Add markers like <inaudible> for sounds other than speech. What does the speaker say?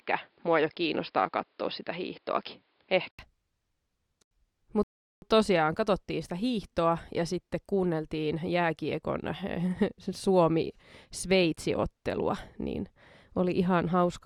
mua jo kiinnostaa katsoa sitä hiihtoakin. Ehkä. Mutta tosiaan katsottiin sitä hiihtoa ja sitten kuunneltiin jääkiekon <laughs> Suomi-Sveitsi-ottelua, niin oli ihan hauska